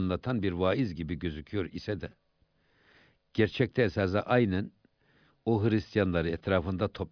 anlatan bir vaiz gibi gözüküyor ise de gerçekte esasa aynen o Hristiyanları etrafında